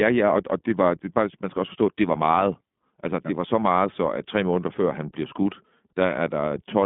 ja, og, og det var, det, bare, man skal også forstå, at det var meget. Altså, ja. det var så meget, så at tre måneder før han bliver skudt, der er der 12,